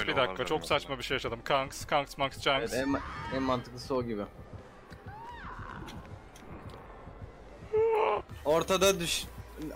bir dakika çok saçma bir şey yaşadım. Kanks, Kanks, Max, Janks. Evet, en, en mantıklısı o gibi. Ortada düş...